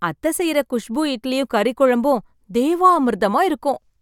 அத்த செய்ற குஷ்பூ இட்லியும் கறிக்குழம்பும் தேவாமிர்தமா இருக்கும்.